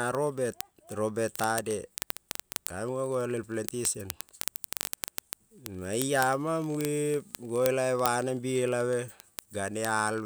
uo, mo el plantation nabe a none el a plantation nen no alelabu mangeon na ipo bailo pelen mono ka noal mono gerel temang mangeon na peneke pelen mute mo al la albe mangeon na el diptin robet ne noal ka none noal el plantation. Iama mune no elabe ba neng